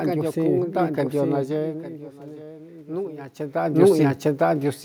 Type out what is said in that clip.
kantio kɨꞌɨn ntáꞌa ntiusí í kantio nañee niꞌ ntiusí ne núꞌu ñā che ntaꞌa ndiusí